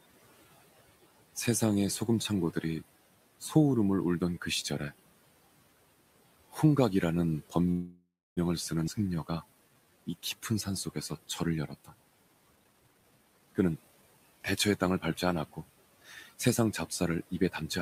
세상의 소금창고들이 소울음을 울던 그 시절에 홍각이라는 법명을 쓰는 승려가 이 깊은 산 속에서 절을 열었다. 그는 대처의 땅을 밟지 않았고 세상 잡사를 입에 담지